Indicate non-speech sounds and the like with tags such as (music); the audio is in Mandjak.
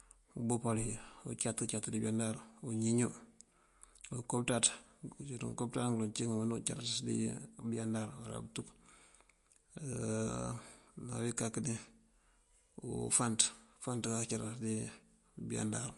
umboopal iyi uncat catan dí biyandar, uñiñú, unko pëţaţ ngënko ngëmënţandana ngun cí ngun anjoon cakes dí biyandar uwala pëntuk, (hesitation) dí ufanţ ací kak dí biyandar.